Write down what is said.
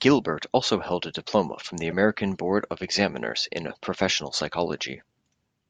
Gilbert also held a diploma from the American Board of Examiners in Professional Psychology.